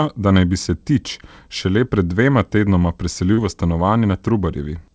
da naj bi se Tič šele pred dvema tednoma preselil v stanovanje na Trubarjevi.